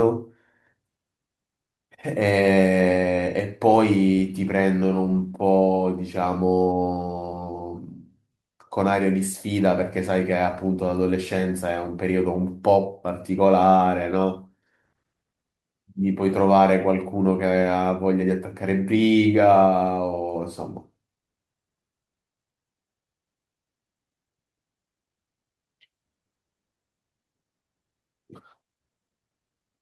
E, e poi ti prendono un po', diciamo, con aria di sfida perché sai che appunto l'adolescenza è un periodo un po' particolare, no? Quindi puoi trovare qualcuno che ha voglia di attaccare briga o insomma.